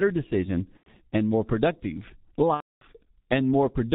decision and more productive life and more productive